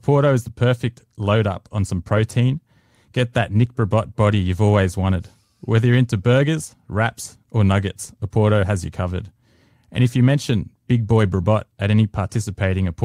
Oporto is the perfect load up on some protein. Get that Nick Brabot body you've always wanted. Whether you're into burgers, wraps, or nuggets, Oporto has you covered. And if you mention Big Boy Brabot at any participating